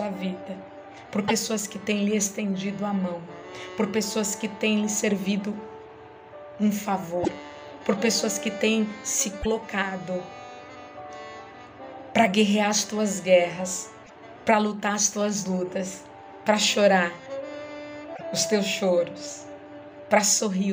vida, por pessoas que têm lhe estendido a mão, por pessoas que têm lhe servido um favor, por pessoas que têm se colocado para guerrear as tuas guerras, para lutar as tuas lutas, para chorar os teus choros, para sorrir